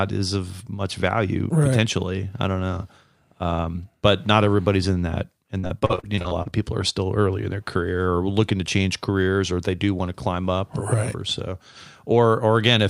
is of much value right. potentially. I don't know. Um, but not everybody's in that in that boat. You know, a lot of people are still early in their career or looking to change careers, or they do want to climb up or right. whatever. So, or or again,